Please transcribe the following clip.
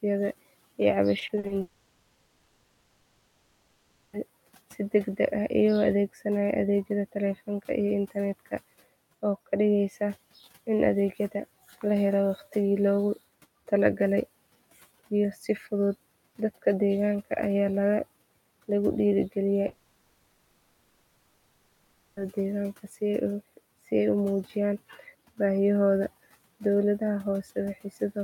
codsiyada iyo cabashooyinka si degdeg ah iyagoo adeegsanaya adeegyada taleefanka iyo internetka taas oo ka dhigaysa in adeegyada la helo waqtigii loogu talagalay iyo si fudud dadka deegaanka ayaa lagu dhiirrigeliyaa deegaanka si ay u muujiyaan baahiyahooda dowladdaha hoose waxay sidoo